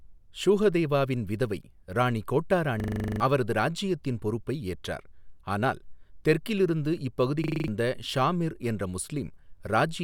ஷூஹதேவாவின் விதவை, ராணி கோட்டா ராணி அவரது இராஜியத்தின் பொருப்பை ஏற்றார், ஆனால் தெற்கிலிருந்து இப்பகுதிக்கு வந்த ஷா மிர் என்ற முஸ்லீம் இராஜியத்தை